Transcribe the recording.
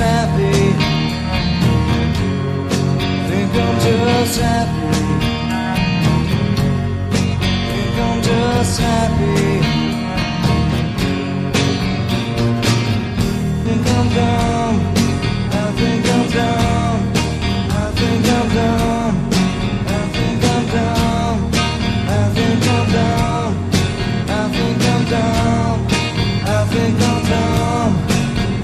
happy. Think I'm just happy. Think I'm just happy.